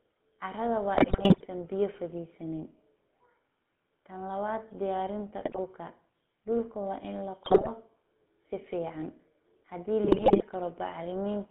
carrada waa inaysan biyo fididsanid. Tan labad diyaarinta dhulka. Dhulka waa in la qodo si fiican. Hadii la heli karo bacriminta